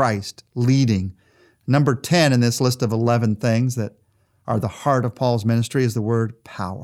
Christ, leading. Number 10 in this list of 11 things that are the heart of Paul's ministry is the word power.